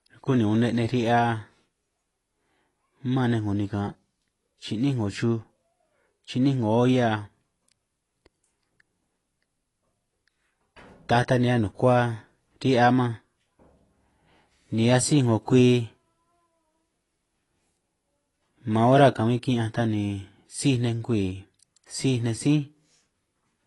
ruku ni une' nej ri'hia man nej 'ngo nikan chi'nín 'ngoj lluj, chi'nín 'ngo olla taj ta ni anukua ri'hia man, ni asíj 'ngo kwi man ora kahuin ki'ñanj ta, ni síj nej ngwii síj nej sí